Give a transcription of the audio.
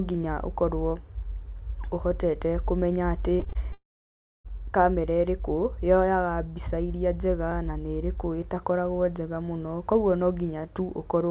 nginya ũkorwo ũhotete kũmenya atĩ kamera ĩrĩkũ yoyaga mbica iria njega na nĩ ĩrĩkũ ĩtakoragwo njega mũno, koguo no nginya tu ũkorwo